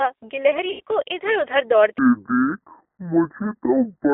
गिलहरियों को इधर उधर दौड़ते देख मुझे तो